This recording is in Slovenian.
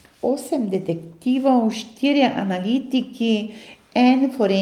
Osem detektivov, štirje analitiki, en